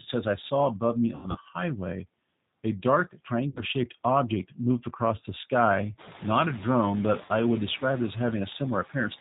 says I saw above me on the highway a dark, triangular shaped object moved across the sky, not a drone, but I would describe it as having a similar appearance.